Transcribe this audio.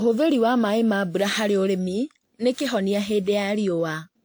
ũhũthĩri wa maĩ ma mbura harĩ ũrĩmi nĩ kĩhonia hĩndĩ ya riũa